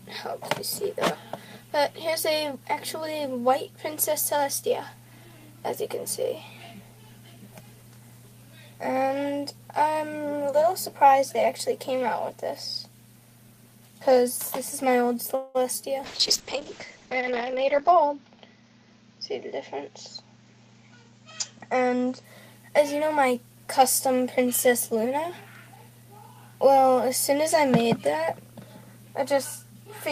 helps you see though. But here's a actually white Princess Celestia, as you can see. And I'm a little surprised they actually came out with this. Because this is my old Celestia. She's pink, and I made her bald. See the difference? And as you know, my custom Princess Luna? Well, as soon as I made that, I just